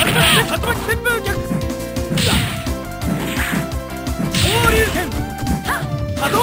Attack Senbujak! Shoryuken!